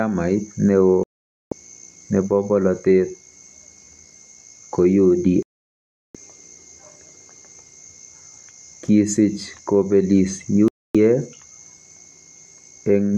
chamait neoo nebo bolotet ko UDA.Kisich kobelis UDA eng